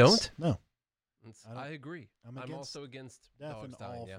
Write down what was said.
don't? No. It's, I, don't, I agree. I'm, I'm, also against death dogs in dying, all yeah.